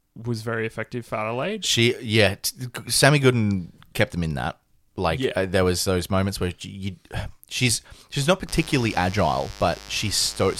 was very effective for Adelaide. She, yeah, t- Sammy Gooden kept them in that. Like yeah. uh, there was those moments where you, she's she's not particularly agile, but she's so